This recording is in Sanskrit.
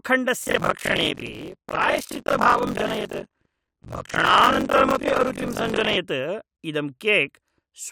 खण्डस्य भक्षणेऽपि प्रायश्चित्तभावं जनयत्, भक्षणानन्तरमपि अरुचिं सञ्जनयद् इदं केक्